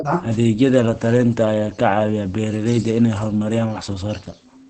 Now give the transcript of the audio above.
Adeegyada la-talinta ayaa ka caawiya beeralayda inay horumariyaan wax soo saarka.